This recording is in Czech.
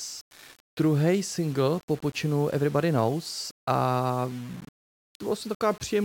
Druhý single po počinu Everybody Knows a to vlastně taková příjemná